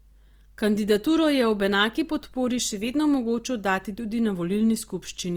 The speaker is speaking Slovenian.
Kandidaturo je ob enaki podpori še vedno mogoče oddati tudi na volilni skupščini.